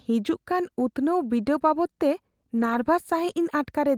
ᱦᱤᱡᱩᱜᱠᱟᱱ ᱩᱛᱱᱟᱹᱣᱟᱱ ᱵᱤᱰᱟᱹᱣ ᱵᱟᱵᱚᱫᱛᱮ ᱱᱟᱨᱵᱷᱟᱥ ᱥᱟᱹᱦᱤᱡ ᱤᱧ ᱟᱴᱠᱟᱨ